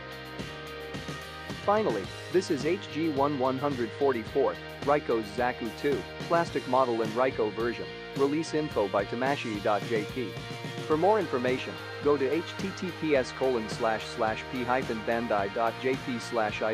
Finally, this is HG1144, Riko's Zaku 2, plastic model and Riko version, release info by Tamashii.jp. For more information, go to https colon slash slash p hyphen bandai.jp slash